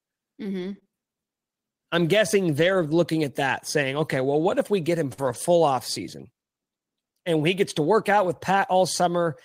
Mm-hmm. I'm guessing they're looking at that saying, okay, well, what if we get him for a full off season and he gets to work out with Pat all summer